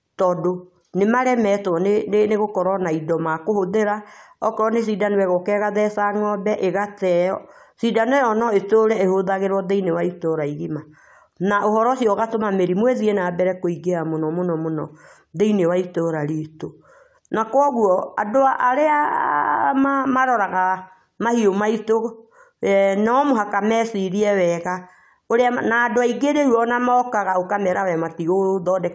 Tondũ nĩmaremetwo nĩ gũkorwo na indo mekũhũthĩra okorwo ni cindano igoka igatheca ngo’mbe igateo. Cindano ĩyo no ĩtũre ĩhũthagĩrwo thĩiniĩ wa itũra igima. Na ũhoro ũcio ũgatũma mĩrimũ ĩthie nambere kũingĩha mũno mũno thĩ-inĩ wa itũra ritũ. Na kwoguo andũ arĩa maroraga mahiũ maitũ no mũhaka mecirie wega ũrĩa, na andũ aingĩ rĩũ mokaga ũkamera we matigũgũthondekera